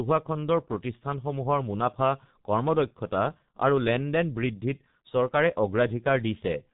খণ্ডৰ প্ৰতিষ্ঠানসমূহৰ মুনাফা, কৰ্মদক্ষতা আৰু লেনদেন বৃদ্ধিত চৰকাৰে অগ্ৰাধিকাৰ দিছেঃ